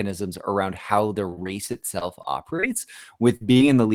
mechanisms around how the race itself operates. With being in the